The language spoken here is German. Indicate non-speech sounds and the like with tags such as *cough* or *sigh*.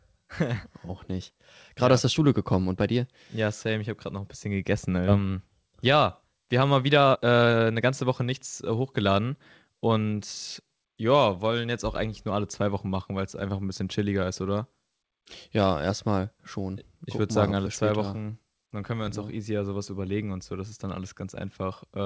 *laughs* Auch nicht. Gerade ja. aus der Schule gekommen und bei dir? Ja, same. Ich habe gerade noch ein bisschen gegessen, Alter. Ähm, ja, wir haben mal wieder äh, eine ganze Woche nichts äh, hochgeladen und ja, wollen jetzt auch eigentlich nur alle zwei Wochen machen, weil es einfach ein bisschen chilliger ist, oder? Ja, erstmal schon. Ich würde sagen, alle zwei Wochen. Dann können wir uns ja. auch easier sowas überlegen und so. Das ist dann alles ganz einfach.